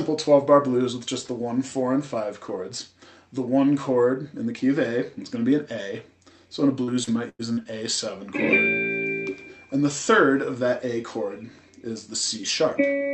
12 bar blues with just the 1, 4, and 5 chords, the 1 chord in the key of A is going to be an A. So in a blues, you might use an A7 chord. And the third of that A chord is the C sharp,